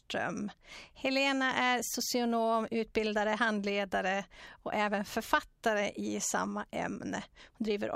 Helena är socionom, utbildare, handledare och även författare i samma ämne. Hon driver